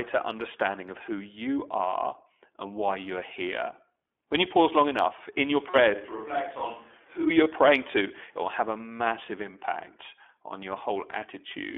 understanding of who you are and why you're here. When you pause long enough in your prayers to reflect on who you're praying to, it will have a massive impact on your whole attitude